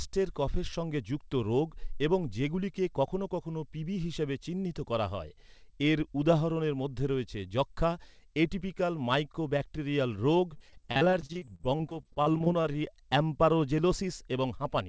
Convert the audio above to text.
কাস্টের কফের সঙ্গে যুক্ত রোগ, এবং যেগুলিকে কখনও কখনও পিবি হিসাবে চিহ্নিত করা হয়। এর উদাহরণের মধ্যে রয়েছে যক্ষ্মা, এটিপিকাল মাইকোব্যাকটেরিয়াল রোগ, অ্যালার্জিক ব্রঙ্কোপালমোনারি অ্যাস্পারজিলোসিস এবং হাঁপানি।